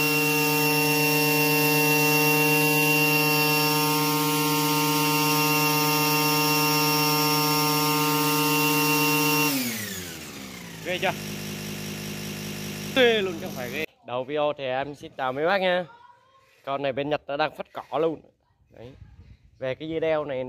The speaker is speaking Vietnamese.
ghê chưa ghê luôn chứ phải ghê đầu video thì em xin chào mấy bác nha con này bên nhật nó đang phát cỏ luôn đấy về cái dây đeo này